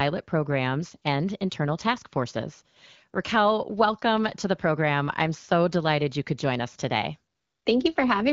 pilot programs and internal task forces. Raquel, welcome to the program. I'm so delighted you could join us today. Thank you for having